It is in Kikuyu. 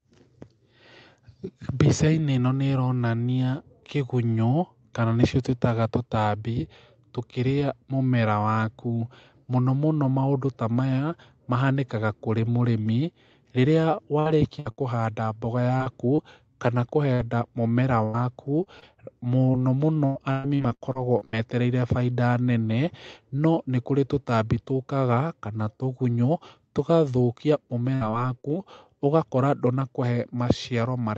Mbica-inĩ ĩno nĩ ĩronania kĩgunyũ kana nĩcio tũĩtaga tũtambi tũkĩrĩa mũmera waku, mũno mũno maũndũ ta maya mahanĩkaga kũrĩ mũrĩmi rĩrĩa warĩkia kũhanda mboga yaku kana kũhanda mũmera waku mũno mũno arĩmi makoragwo metereire bainda nene no nĩkũrĩ tũtambi tũkaga kana tũgunyũ tũgathũkia mũmera waku ũgakora ndũnakũhe maciaro maria